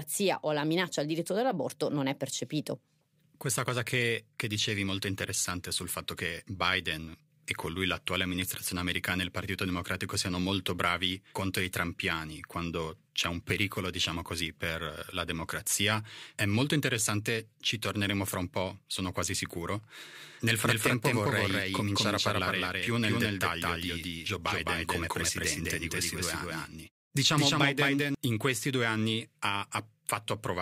democrazia o la minaccia al diritto dell'aborto non è percepito. Questa cosa che, che dicevi molto interessante sul fatto che Biden e con lui l'attuale amministrazione americana e il Partito Democratico siano molto bravi contro i trampiani quando c'è un pericolo, diciamo così, per la democrazia. È molto interessante, ci torneremo fra un po', sono quasi sicuro. Nel frattempo vorrei cominciare a parlare più nel dettaglio di Joe Biden come presidente di questi due anni. Diciamo, Biden in questi due anni ha fatto